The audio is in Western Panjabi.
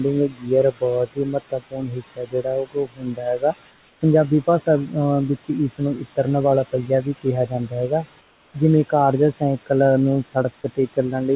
گیئر جہاز نوں زمین تے چلن، ٹیک آف تے لینڈ کرن وقت سہارا دن دا اے۔ ایہ جھٹکے جذب کر دا، بریکنگ تے اسٹیئرنگ وچ مدد کر دا تے وزن وੰਡ کے ڈھانچے نوں بچا دا اے۔ اس نوں پنجابی وچ اترن والا پئیہ وی آکھیا جاندا